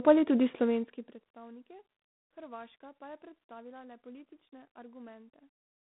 tudi slovenski predstavniki, hrvaška pa je predstavila le politične argumente.